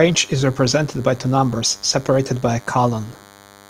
range is represented by two numbers separated by a colon.